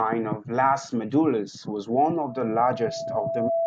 of Las Medulas was one of the largest of their mines.